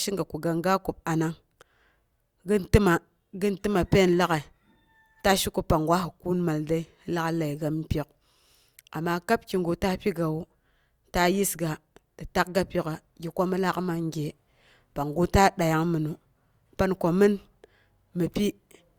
jhemin ko kangga kub anang gin təna pain lagai. Ta sheko panggwa sa koon mal dəi. Si lak ləiga mi pyok, ama kab kigu ta pigawu, ta yisga takga pyok'a, gi kwa min laau man gye pangngu ta dəiyong mɨnu. Pan ko mɨn, mi pi